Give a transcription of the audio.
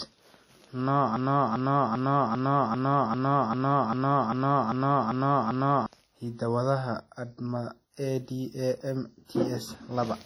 nooca hidda-wadaha ADAMTS laba.